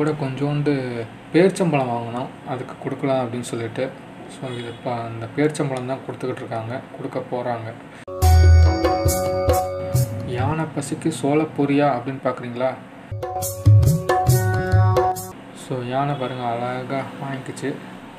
கூட கொஞ்சோண்டு பேர்ச்சம்பழம் வாங்கினோம் அதுக்கு கொடுக்கலாம் அப்படின்னு சொல்லிட்டு ஸோ இது இப்போ அந்த பேர்ச்சம்பளம் தான் கொடுத்துக்கிட்டு இருக்காங்க கொடுக்க போகிறாங்க யானை பசிக்கு சோழ பொரியா அப்படின்னு பார்க்குறீங்களா ஸோ யானை பாருங்கள் அழகாக வாங்கிக்கிச்சு